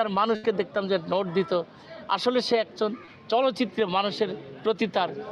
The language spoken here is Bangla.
মানুষকে দেখতাম যে নোট দিত আসলে সে একজন চলচ্চিত্রে মানুষের প্রতি তার